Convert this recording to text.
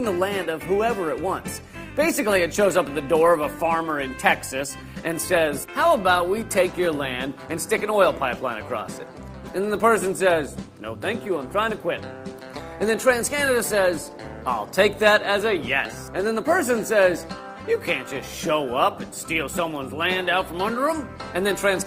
the land of whoever it wants. Basically, it shows up at the door of a farmer in Texas and says, How about we take your land and stick an oil pipeline across it? And the person says, No, thank you, I'm trying to quit. And then TransCanada says, I'll take that as a yes. And then the person says, You can't just show up and steal someone's land out from under them. And then TransCanada